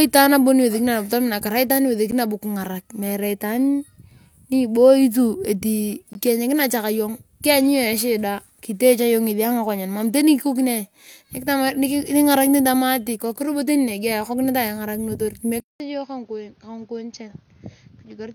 itaan niwesekini yong tominak arai itaan miwesekini kingaraka meere itaan niboi tu ety ikienyikima cha kayong kianyu iyong eshida kitee cha iyong ngesi angakonyen mam tarii nikikonia nikingarakini tani tama ati kikok roboo tanii nekei ekokinetaai engara kinotoi kimekinit cha iyong ka ngikon chan kyukarite